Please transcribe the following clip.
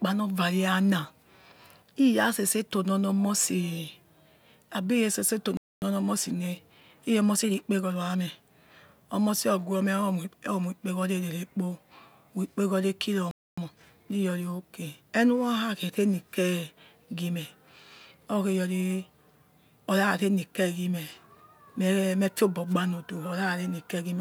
noroare ana iyasese etonornor omosi abikhesese eto ni onomosineh iyomosi rikpeghoro yameh omosi oghome omoikpegoroere kpo we kpeghporo ekiro mor riyori ok enugour khakere nike gie meh okheyori orarenike ghi meh mere mefiobo gban udu kura renike ghimeh